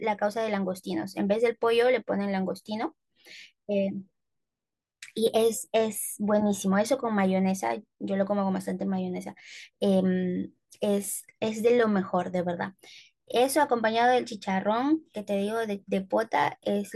la causa de langostinos. En vez del pollo le ponen langostino. eh, y es, es buenísimo. Eso con mayonesa, yo lo como con bastante mayonesa. em, es, es de lo mejor, de verdad. Eso acompañado del chicharrón, que te digo, de, de pota, es